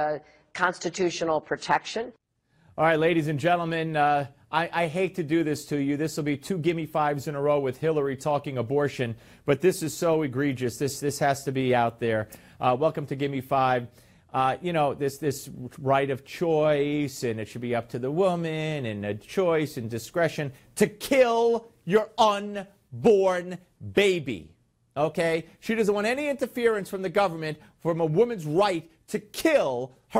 uh, constitutional protection. All right, ladies and gentlemen, uh, I, I, hate to do this to you. This will be two gimme fives in a row with Hillary talking abortion, but this is so egregious. This this has to be out there. Uh, welcome to Gimme Five. Uh, you know this this right of choice, and it should be up to the woman, and a choice and discretion to kill your unborn baby. Okay, she doesn't want any interference from the government from a woman's right to kill her